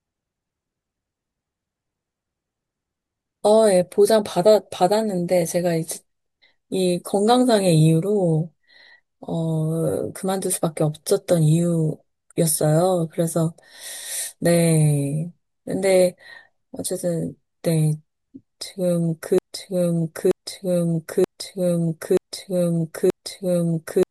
어, 예, 보장 받아, 받았는데, 제가 이제 이 건강상의 이유로, 어, 그만둘 수밖에 없었던 이유였어요. 그래서, 네. 근데, 어쨌든, 네. 지금 그